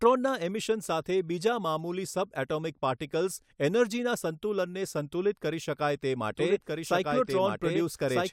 ન્યુટ્રોનના emission સાથે બીજા મામૂલી સબએટોમિક પાર્ટિકલ્સ એનર્જીના સંતુલનને સંતુલિત કરી શકાય તે માટે સાયક્લોટ્રોન પ્રોડ્યુસ કરે